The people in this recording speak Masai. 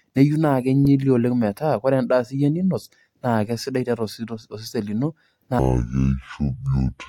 keyieu naa kenyili oleng' metaa ore en'daa siyie ninos naa kesidai tiatua osesen lino naa keisho biotisho